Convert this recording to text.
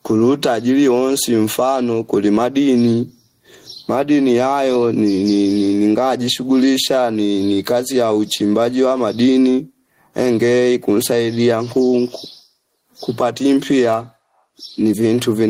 kulu tajiri woonsi mfano kuli madini madini nii- nii- niinga jishughulisha ni- nikazi ya uchimbaji wa madini engei kumsaidia nkuunku kupati mpia ni vintu